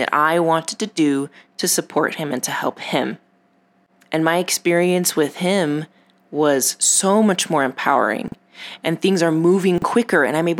that I wanted to do to support him and to help him. And my experience with him was so much more empowering. And things are moving quicker, and I'm able